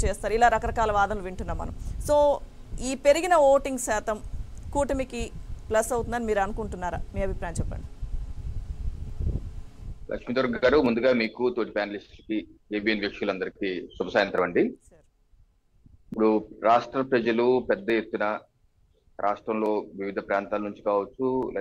చేస్తారు ఇలా రకరకాల వాదనలు వింటున్నాం మనం సో ఈ పెరిగిన ఓటింగ్ శాతం కూటమికి ప్లస్ అవుతుందని మీరు అనుకుంటున్నారా మీ అభిప్రాయం చెప్పండి లక్ష్మీధర్ గారు ముందుగా మీకు తోటి ప్యానలిస్ట్ కి ఏబిఎన్ వ్యక్తులందరికీ శుభ సాయంత్రం అండి ఇప్పుడు రాష్ట్ర ప్రజలు పెద్ద ఎత్తున రాష్ట్రంలో వివిధ ప్రాంతాల నుంచి కావచ్చు